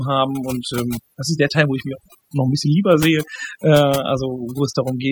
haben und ähm, das ist der Teil, wo ich mich auch noch ein bisschen lieber sehe. Äh, also wo es darum geht,